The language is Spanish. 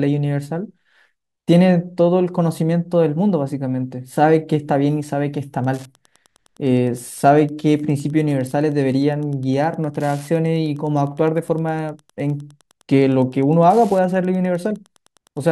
ley universal tiene todo el conocimiento del mundo, básicamente. Sabe qué está bien y sabe qué está mal. Eh, sabe qué principios universales deberían guiar nuestras acciones y cómo actuar de forma en que lo que uno haga pueda ser ley universal. O